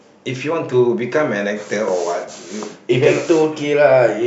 if you want to become an actor or what you you cannot